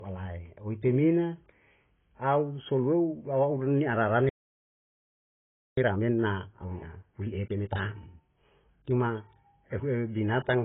alae u i temina au soluou awau ni arara nira menna au ni'a uli e peme tam cuma ehu e binatang